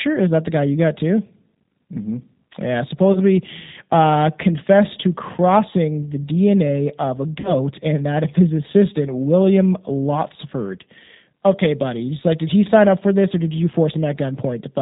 is that the guy you got too? Mm-hmm. Yeah, supposedly uh, confessed to crossing the DNA of a goat and that of his assistant, William Lotsford. Okay, buddy, just like, did he sign up for this or did you force him at gunpoint to